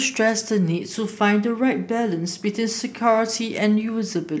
stressed the need to find the right balance between security and usability